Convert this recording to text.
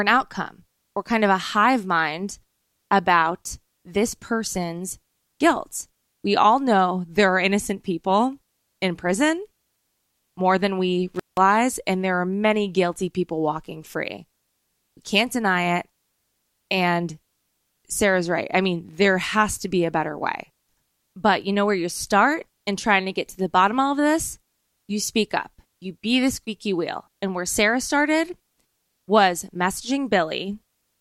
an outcome or kind of a hive mind about this person's guilt. We all know there are innocent people in prison more than we realize. And there are many guilty people walking free. We can't deny it. And Sarah's right. I mean, there has to be a better way. But you know where you start in trying to get to the bottom of this? You speak up, you be the squeaky wheel. And where Sarah started was messaging Billy.